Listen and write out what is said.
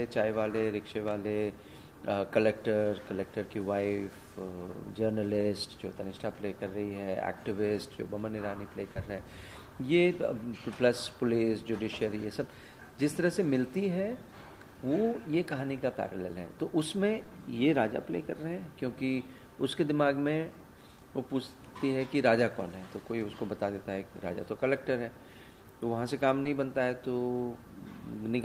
चाय वाले रिक्शे वाले कलेक्टर कलेक्टर की वाइफ जर्नलिस्ट जो तनिष्ठा प्ले कर रही है एक्टिविस्ट जो बमन ईरानी प्ले कर रहे हैं ये प्लस पुलिस जुडिशरी ये सब जिस तरह से मिलती है वो ये कहानी का पैरेलल है तो उसमें ये राजा प्ले कर रहे हैं क्योंकि उसके दिमाग में वो पूछती है कि राजा कौन है तो कोई उसको बता देता है कि राजा तो कलेक्टर है तो वहाँ से काम नहीं बनता है तो